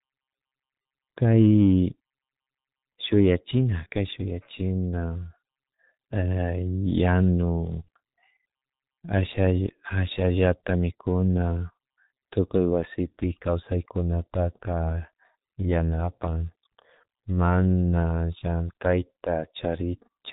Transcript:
kay shuyachina kay shuyachina yanu asha ashallata milkuna tukuy wasipi kaysaykunataka yanapan mana llankayta charin